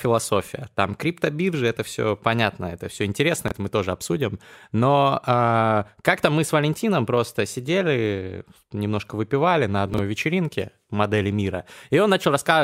философия. Там криптобиржи, это все понятно, это все интересно, это мы тоже обсудим. Но э, как-то мы с Валентином просто сидели, немножко выпивали на одной вечеринке модели мира, и он начал рассказывать